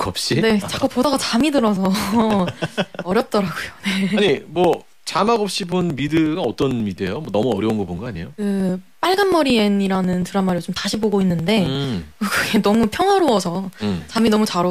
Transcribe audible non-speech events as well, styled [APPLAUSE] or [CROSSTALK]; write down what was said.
없이? 네, 자꾸 보다가 잠이 들어서 [LAUGHS] 어렵더라고요. 네. 아니 뭐 자막 없이 본 미드가 어떤 미드예요? 뭐 너무 어려운 거 본 거 아니에요? 그 빨간 머리 앤이라는 드라마를 좀 다시 보고 있는데 음. [LAUGHS] 그게 너무 평화로워서 음. 잠이 너무 잘